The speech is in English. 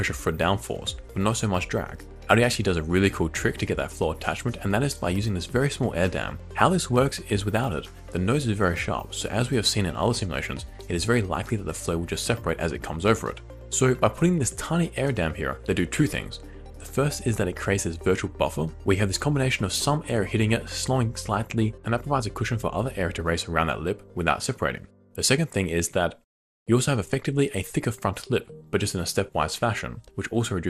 for downforce, but not so much drag. Audi actually does a really cool trick to get that floor attachment and that is by using this very small air dam. How this works is without it, the nose is very sharp, so as we have seen in other simulations, it is very likely that the flow will just separate as it comes over it. So by putting this tiny air dam here, they do two things. The first is that it creates this virtual buffer where you have this combination of some air hitting it, slowing slightly, and that provides a cushion for other air to race around that lip without separating. The second thing is that you also have effectively a thicker front lip, but just in a stepwise fashion, which also reduces